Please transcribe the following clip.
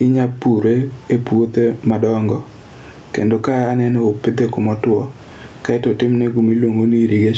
Inya pure e puothe madongo, kendo ka aneno opidhe kumotuwo kaeto otimne gimiluongo ni irrigation